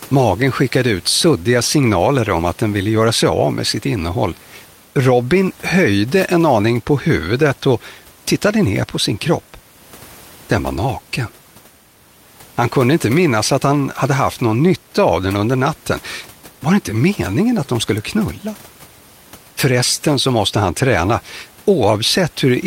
Magen skickade ut suddiga signaler om att den ville göra sig av med sitt innehåll. Robin höjde en aning på huvudet och tittade ner på sin kropp. Den var naken. Han kunde inte minnas att han hade haft någon nytta av den under natten. Var det inte meningen att de skulle knulla? Förresten så måste han träna, oavsett hur